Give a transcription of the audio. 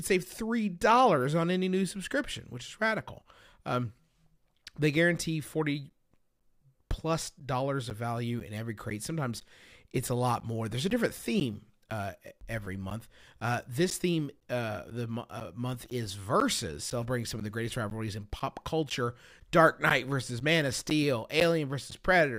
save three dollars on any new subscription, which is radical. Um, they guarantee forty plus dollars of value in every crate. Sometimes it's a lot more. There's a different theme uh, every month. Uh, this theme, uh, the uh, month is versus, celebrating some of the greatest rivalries in pop culture: Dark Knight versus Man of Steel, Alien versus Predator,